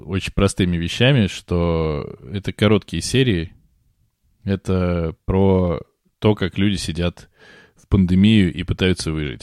очень простыми вещами, что это короткие серии. Это про то, как люди сидят пандемию и пытаются выжить.